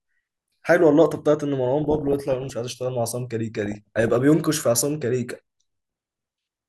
حلوة اللقطة بتاعت ان مروان بابلو يطلع يقول مش عايز اشتغل مع عصام كاريكا دي هيبقى بينكش في عصام كاريكا